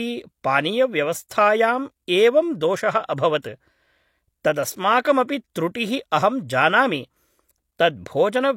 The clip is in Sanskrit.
पानीयव्यवस्थायाम् एवं दोषः अभवत् तदस्माकमपि त्रुटिः अहं जानामि तद्